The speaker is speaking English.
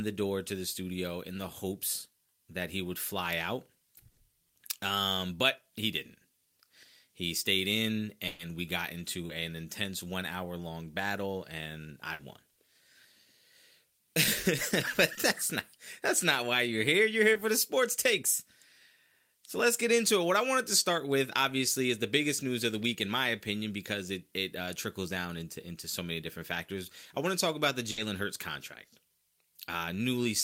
the door to the studio in the hopes that he would fly out. Um, but he didn't. He stayed in, and we got into an intense one hour long battle, and I won. but that's not that's not why you're here. You're here for the sports takes. So let's get into it. What I wanted to start with, obviously, is the biggest news of the week, in my opinion, because it it uh, trickles down into into so many different factors. I want to talk about the Jalen Hurts contract, uh, newly